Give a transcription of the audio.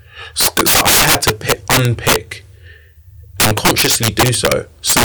So I had to pick, unpick and consciously do so some